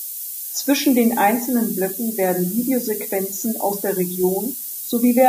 Zwischen den einzelnen Blöcken werden Videosequenzen aus der Region sowie